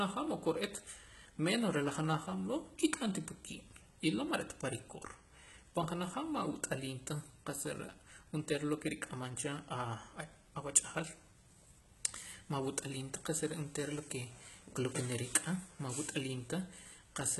haab' o kore'eet menos reh la janaj haab' loo' kik'amtii pa kiib' y loo' man re'ta parikoor pan janaj haab' man awat'aliim ta onteera qa'sa re' onteera lo ke rik'amam cha aa awach'ajal ma awat'aliim ta qa'sa re' onteera kee lo ke lo ke nirik'a ma awat'aliim ta qa'sa